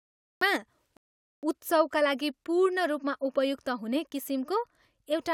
उत्सवका लागि पूर्ण रूपमा उपयुक्त हुने किसिमको एउटा